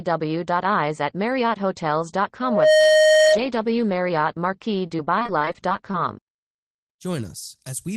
at marriotthotels.com website JW Marriott Marquis Dubai Life.com. Join us as we